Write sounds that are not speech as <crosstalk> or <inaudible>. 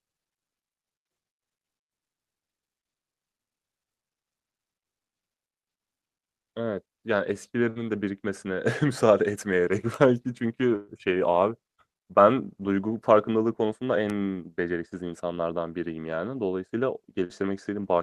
Evet. Yani eskilerinin de birikmesine <laughs> müsaade etmeyerek belki çünkü şey abi. Ben duygu farkındalığı konusunda en beceriksiz insanlardan biriyim yani. Dolayısıyla geliştirmek istediğim